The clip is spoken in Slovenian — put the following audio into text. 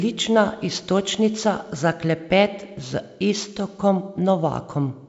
Odlična iztočnica za klepet z Iztokom Novakom.